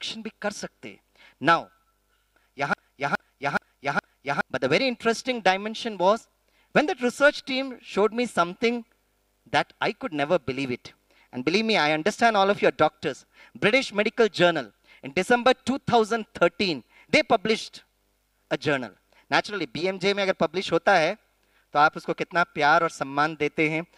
भी कर सकते नाउ यहां but the very interesting dimension was when that research team showed me something that I could never believe it And believe me, I understand all of your doctors. British Medical Journal, in December 2013, they published a journal. Naturally, BMJ में अगर publish होता है तो आप उसको कितना प्यार और सम्मान देते हैं